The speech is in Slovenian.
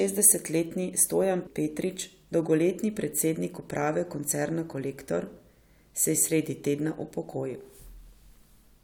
Petinšestdesetletni Stojan Petrič, dolgoletni predsednik uprave koncerna Kolektor, se je sredi tedna upokojil.